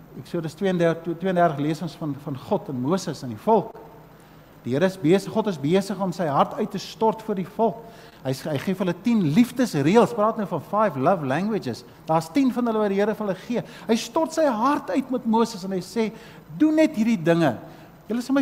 Eksodus 32 32 lees ons van van God en Moses en die volk. Die Here is besig, God is besig om sy hart uit te stort vir die volk. Hy hy gee hulle 10 liefdesreëls, praat nou van 5 love languages. Daar's 10 van hulle wat die Here vir hulle gee. Hy stort sy hart uit met Moses en hy sê: "Doen net hierdie dinge. Julle sal my